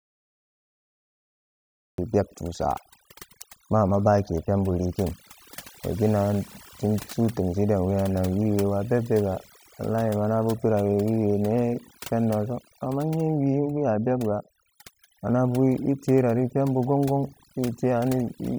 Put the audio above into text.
bebtusa ma'ama bake penbu likin to ginagan tim su tenshiden weyan wiwiwa bebbega wakati manabu pirawe wiwene pensonso amma inye inbewa bebga manabu terari penbu gong gong e-e-e